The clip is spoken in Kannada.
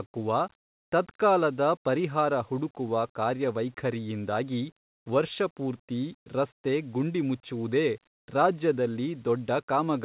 ಹಾಕುವ, ತತ್ಕಾಲದ ಪರಿಹಾರ ಹುಡುಕುವ ಕಾರ್ಯವೈಖರಿಯಿಂದಾಗಿ ವರ್ಷ ಪೂರ್ತಿ ರಸ್ತೆ ಗುಂಡಿ ಮುಚ್ಚುವುದೇ ರಾಜ್ಯದಲ್ಲಿ ದೊಡ್ಡ